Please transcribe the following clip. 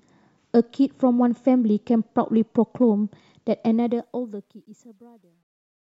a kid from one family can proudly proclaim that another older kid is her brother